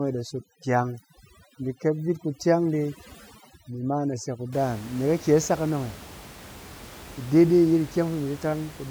i da sot kyang, nɛk ke vit ku kyang de, imi ma na sɛ kudaam, nɛk akyɛ sak anɔng e, ide de i yet ikyɛng fi imi di tarang